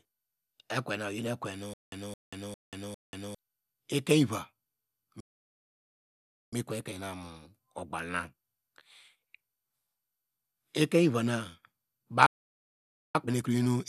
ekwenu oyin ekwenu ekein ivi mi kwe ekiena mu ogbaw nu ekein ivi na baw kpe nu ikoyi